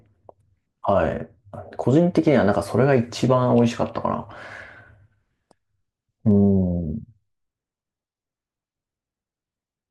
はい。個人的にはなんかそれが一番美味しかったかな。うん。